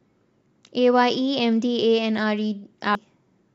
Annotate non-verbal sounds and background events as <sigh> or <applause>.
A Y E M D A and R <unintelligible> R